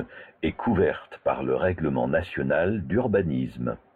est couverte par le Règlement national d'urbanisme.